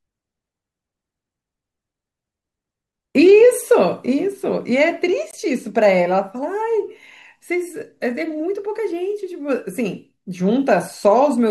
Isso, isso. E é triste isso pra ela. Ela fala, ai, vocês, é é muito pouca gente. Tipo, assim, junta só os meus